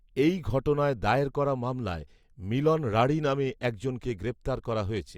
এই ঘটনায় দায়ের করা মামলায় মিলন রাঢ়ী নামে একজনকে গ্রেপ্তার করা হয়েছে